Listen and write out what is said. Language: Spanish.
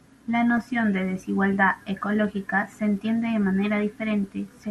La noción de desigualdad ecológica se entiende de manera diferente